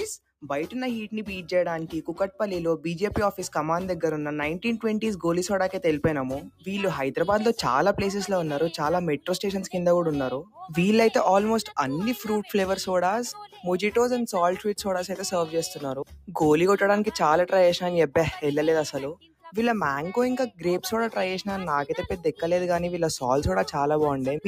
బయట ఉన్న హీట్ని బీట్ చేయడానికి కుకట్పల్లిలో బీజేపీ ఆఫీస్ కమాన్ దగ్గర ఉన్న నైన్టీన్ ట్వంటీస్ గోలీసోడాకే తెలిపోయినాము వీళ్ళు హైదరాబాద్లో చాలా ప్లేసెస్లో ఉన్నారు చాలా మెట్రో స్టేషన్స్ కింద కూడా ఉన్నారు వీళ్ళైతే ఆల్మోస్ట్ అన్ని fruit flavour sodas mojitos and salt sweet sodas అయితే సర్వ్ చేస్తున్నారు గోలీ కొట్టడానికి చాలా ట్రై చేసిన అని వెళ్ళలేదు అసలు వీళ్ళ మ్యాంగో ఇంకా గ్రేప్ సోడా ట్రై చేసిన నాకైతే పెద్ద ఎక్కలేదు కానీ వీళ్ళ సాల్ట్ సోడా చాలా బాగుండే